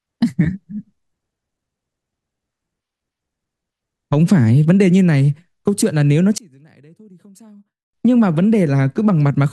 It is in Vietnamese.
Không phải, vấn đề như này, câu chuyện là nếu nó chỉ dừng lại ở đấy thôi thì không sao. Nhưng mà vấn đề là cứ bằng mặt mà